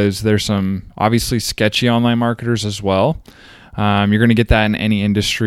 there's some obviously sketchy online marketers as well. Um, you're going to get that in any industry,